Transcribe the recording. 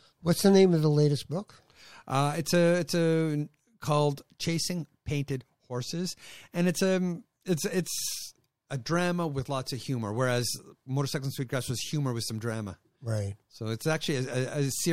What's the name of the latest book? Uh, it's a it's a called Chasing Painted Horses, and it's a um, it's it's a drama with lots of humor. Whereas Motorcycle and Sweetgrass was humor with some drama. Right. So it's actually a, a, a serious